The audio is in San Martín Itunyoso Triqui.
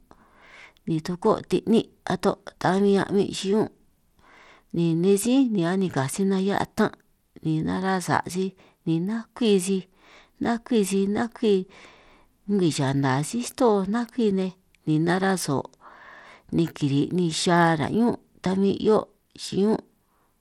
ni toko' tinín' ato' taj bin a'min xiñún', ni nej sí ni anikaj sij nnanj hia' ttan' ni nara' sa' sij ni nakwi sij nakwi sij nakwi ngwii xana sí sto'oo nakwi nej, ni nara' so' ni kiri' ni xa ra' ñún' ta bin 'hio' xiñún'.